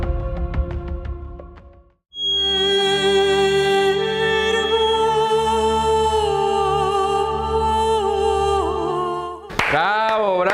Bravo,